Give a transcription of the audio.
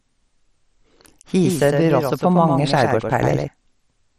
Hisøy byr også på mange skjærgårdsperler.